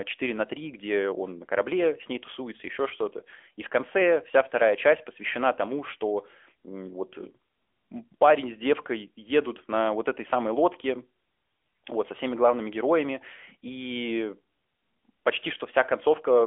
4 на 3, где он на корабле с ней тусуется, еще что-то. И в конце вся вторая часть посвящена тому, что вот парень с девкой едут на вот этой самой лодке, вот, со всеми главными героями, и почти что вся концовка